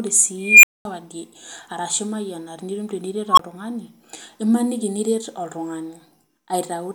ore sii sawadi arashu imayianat nitum teniret oltung'ani imaniki niret oltung'ani aitayu